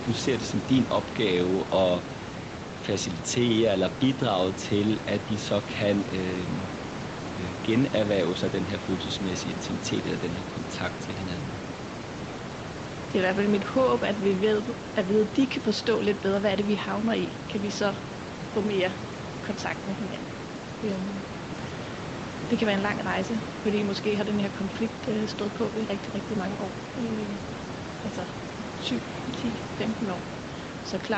du ser det som din opgave at facilitere eller bidrage til, at de så kan øh, øh, generhverve sig den her følelsesmæssige intimitet eller den her kontakt til hinanden. Det er i hvert fald mit håb, at vi ved, at ved, de kan forstå lidt bedre, hvad er det, vi havner i. Kan vi så få mere kontakt med hinanden? Øhm, det kan være en lang rejse, fordi måske har den her konflikt øh, stået på i rigtig, rigtig mange år. Øh, altså 7, 10, 15 år. Så klart,